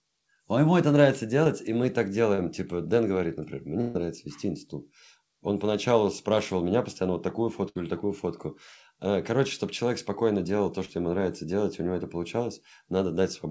ой, ему это нравится делать, и мы так делаем. Типа, Дэн говорит, например, мне нравится вести институт. Он поначалу спрашивал меня постоянно вот такую фотку или такую фотку. Э, короче, чтобы человек спокойно делал то, что ему нравится делать, у него это получалось, надо дать свободу